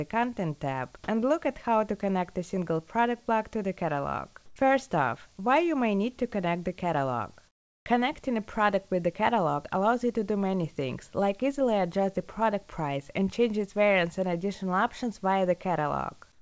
Content tab and look at how to connect a single product block to the catalog. First off, why you may need to connect the catalog. Connecting a product with the catalog allows you to do many things, like easily adjust the product price and change its variants and additional options via the catalog.